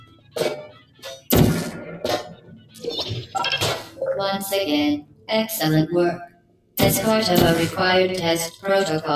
Once again, excellent work. As part of a required test protocol,